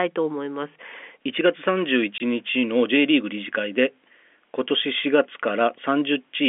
いと思います1月31日の J リーグ理事会で今年4月から30地